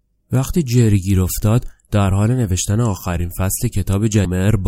وقتی جری گیر افتاد در حال نوشتن آخرین فصل کتاب جدید هومر با